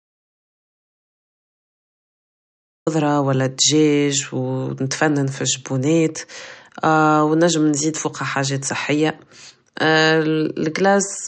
الخضرة و لا الجاج ولا نتفنن في الجبونات و نحم نزيد فوقها حاجات صحية الڨلاص